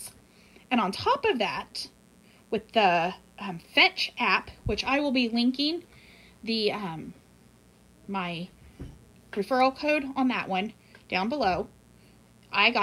And on top of that, with the um, Fetch app, which I will be linking the um, my referral code on that one down below, I got